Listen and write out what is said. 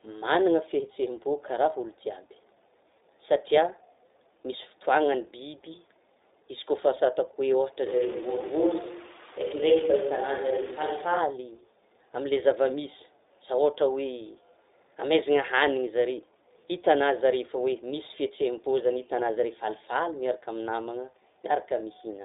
manana fihetsem-po kara olo jiaby, satria misy fotoana ny biby izy koa fa asa ataoko hoe asa zare mivorivory ndrekindreky mba itanà zare falifaly! amle zava-misy, asa ohatra hoe: amiazana hanina zare, itanà zare fa hoe misy fihetsem-po zany, itanà zare fallifay miaraka amin'ny namana, miarka mihinana.